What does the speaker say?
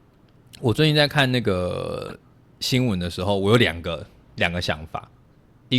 我最近在看那个新闻的时候，我有两个两个想法，一